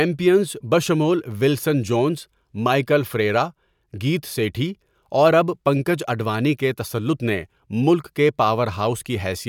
champions بشمول Wilson Jones, Michael Ferreira, Geet Sethi اور اب پنکج اڈوانی کے تسلط نے ملک کے پاور ہاؤس کی حیثیت